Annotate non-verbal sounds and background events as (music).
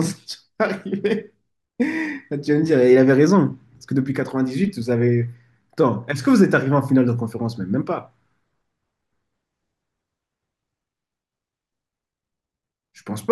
sont (laughs) arrivés. Là, Tu vas me dire, et il avait raison, parce que depuis 98, vous avez. Attends, est-ce que vous êtes arrivé en finale de conférence? Même, même pas. Je pense pas,